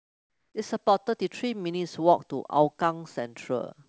it's about thirty three minutes' walk to Hougang Central